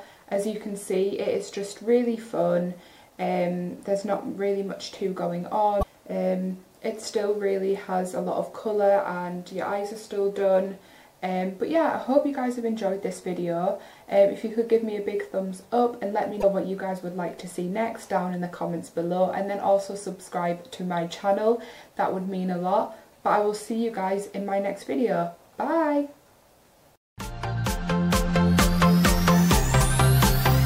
As you can see, it is just really fun. Um, there's not really much too going on. Um, it still really has a lot of colour and your eyes are still done. Um, but yeah, I hope you guys have enjoyed this video. Um, if you could give me a big thumbs up and let me what you guys would like to see next down in the comments below and then also subscribe to my channel, that would mean a lot. But I will see you guys in my next video. Bye!